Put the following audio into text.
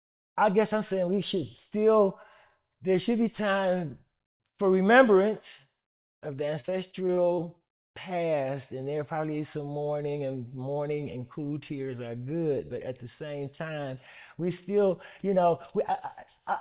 I guess I'm saying we should still, there should be time for remembrance of the ancestral past, and there probably is some mourning, and mourning and cool tears are good. But at the same time, we still, you know, we, I, I,